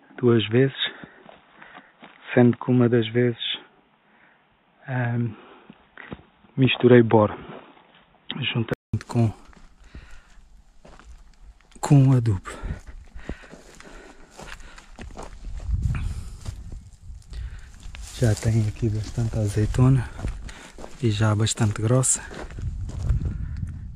duas vezes, sendo que uma das vezes misturei boro juntamente com com o adubo. Já tenho aqui bastante azeitona e já bastante grossa.